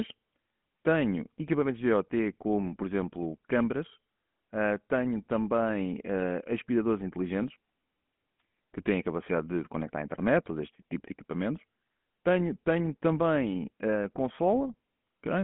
tenho equipamentos de IoT como, por exemplo, câmaras, uh, tenho também uh, aspiradores inteligentes que têm a capacidade de conectar à internet, todo este tipo de equipamentos. Tenho, tenho também uh, consola, okay?